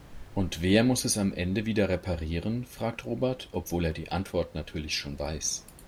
"Und wer muss es am Ende wieder reparieren?", fragt Robert, obwohl er die Antwort natürlich schon weiß.